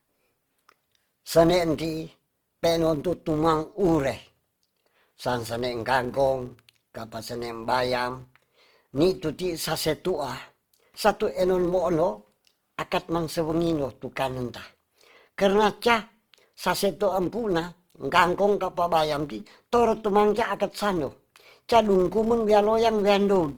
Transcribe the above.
Sehenti penotutumang ure sansaneng kangkong pakasenen bayam nituti sasetua satu enonwolo akat mangsewengino tukananta karnaca saseto empuna kangkong kapabayampi torotumangca akatsando cadung kumung wealoyan weandon